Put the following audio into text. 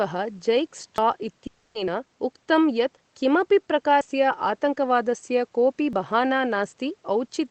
Jack Straw इत्यनेन उक्तं यत् किमपि प्रकारस्य आतङ्कवादस्य कोपि बहाना नास्ति, औचित्यं